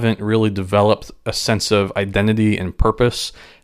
really developed a sense of identity and purpose.